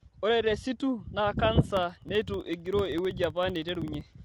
Ore te situ naa kansa neitu egiroo ewueji apa neiterunye.